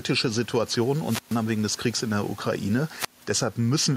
kritische Situation, anderem wegen des Kriegs in der Ukraine. Deshalb müssen